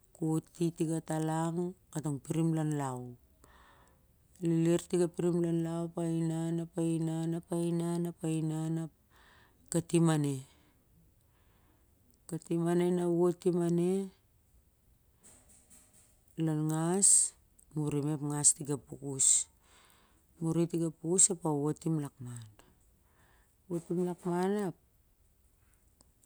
tiga pirim lon lau ap a inan inah ap katim a ne katim a ne na wot tim a ne lon ngas uring eo ngas tiga pukus, muri tiga pukus ap